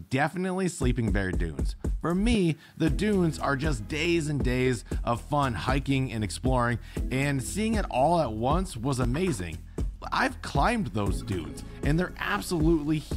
definitely Sleeping Bear Dunes, for me, the dunes are just days and days of fun hiking and exploring, and seeing it all at once was amazing. I've climbed those dunes, and they're absolutely